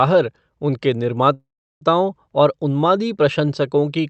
बाहर उनके निर्माताओं और उन्मादी प्रशंसकों की